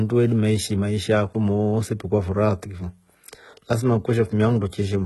mndu elima iishi maisha yakwe moose piu kwa furaha tu fo, lasma kwetre fumia nndo